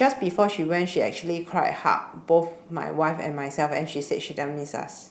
just before she went she actually cried hugged both my wife and myself and she said she'd miss us